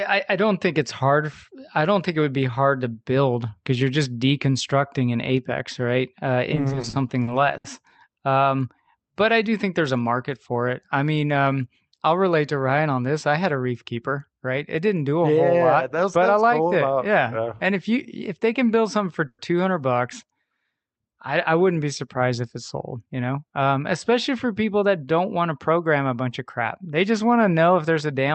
I, I don't think it's hard. I I don't think it would be hard to build because you're just deconstructing an Apex, right, uh, into mm. something less. Um, but I do think there's a market for it. I mean, um, I'll relate to Ryan on this. I had a Reef Keeper right? It didn't do a yeah, whole lot, that was, but that I liked cool it. About, yeah. yeah. and if you if they can build something for two hundred bucks, I, I wouldn't be surprised if it's sold. You know, um, especially for people that don't want to program a bunch of crap. They just want to know if there's a damn